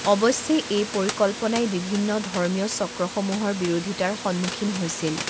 অৱশ্যে এই পৰিকল্পনাই বিভিন্ন ধৰ্মীয় চক্ৰসমূহৰ বিৰোধিতাৰ সন্মুখীন হৈছিল।